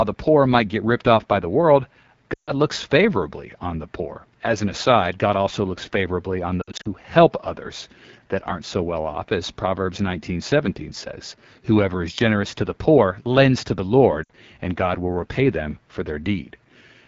the poor might get ripped off by the world, God looks favorably on the poor. As an aside, God also looks favorably on those who help others that aren't so well off, as Proverbs 19:17 says, "Whoever is generous to the poor lends to the Lord, and God will repay them for their deed."